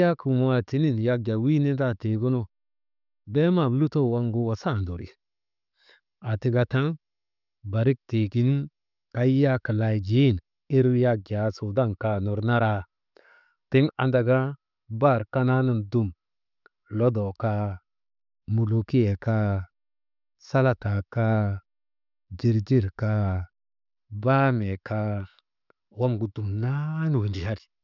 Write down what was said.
yak muwaatinin yak jaa wii nindaa tiigunu bee map lutoo waŋgu wasanderi aa tika ta barik tiigin kayak laajiyin, irii yak jaa suudan kaa ner naraa tiŋ andaka bahar kanaa nun dum lodoo kaa, muliikiyee kaa salataa kaa, jirjir kaa, baamii kaa waŋgu dumnaan windriyari